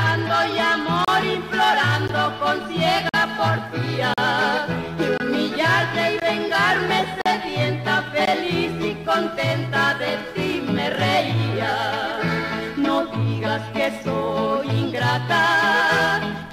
llorando y amor implorando con ciega porfía y humillarte y vengarme sedienta feliz y contenta de ti me reía no digas que soy ingrata